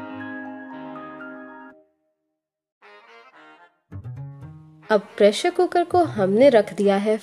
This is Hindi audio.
अब प्रेशर कुकर को हमने रख दिया है